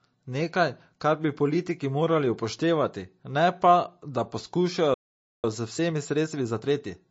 Nekaj, kar bi politiki morali upoštevati, ne pa, da to poskušajo z vsemi sredstvi zatreti.